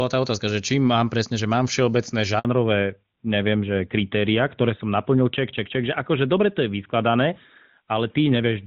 bola tá otázka, že čím mám presne, že mám všeobecné žánrové, neviem, že kritéria, ktoré som naplnil, ček, ček, ček, že akože dobre to je vyskladané, ale ty nevieš